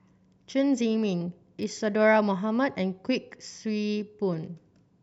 Chen Zhiming Isadhora Mohamed and Kuik Swee Boon